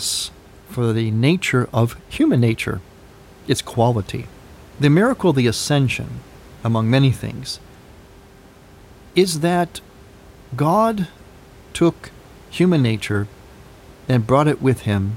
us, for the nature of human nature, its quality. The miracle of the ascension, among many things, is that God took human nature and brought it with him